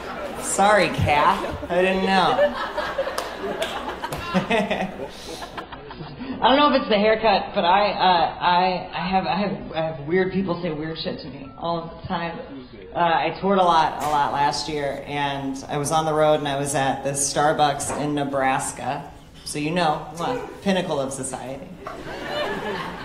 no. Sorry, Cat. I didn't know. I don't know if it's the haircut, but I, uh, I, I have, I have, I have weird people say weird shit to me all of the time. Uh, I toured a lot, a lot last year, and I was on the road, and I was at this Starbucks in Nebraska, so you know, on, pinnacle of society.